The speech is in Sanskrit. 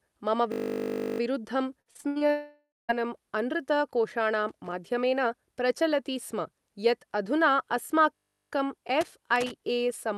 मम विरुद्धं स्मियर् अनृत कोषाणां माध्यमेन प्रचलति स्म, यत् अधुना अस्माकम् एफ् ऐ ए